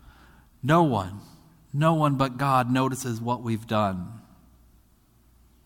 no one, no one but God notices what we've done.